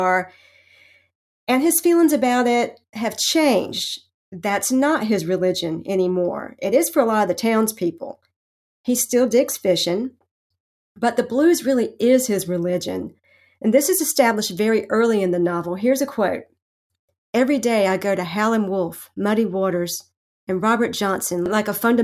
star, and his feelings about it have changed. That's not his religion anymore. It is for a lot of the townspeople. He still digs fishing, but the blues really is his religion. And this is established very early in the novel. Here's a quote Every day I go to Howlin' Wolf, Muddy Waters, and Robert Johnson, like a fundamentalist,